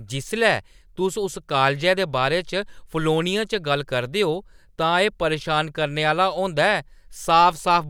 जिसलै तुस उस कालजै दे बारे च फलौह्‌नियें च गल्ल करदे ओ तां एह् परेशान करने आह्‌ला होंदा ऐ। साफ-साफ